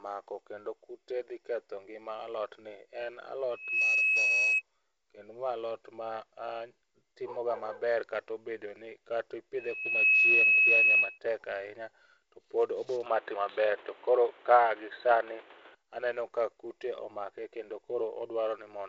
osemako kendo kute dhi ketho ngima alot ni. En alot mar boo kendo ma alot ma timo ga maber katobedo ni katipidhe kuma chieng' rienye matek ahinya to pod obo ma timo maber. To koro ka gisani aneno ka kute omake kendo odwaro mondo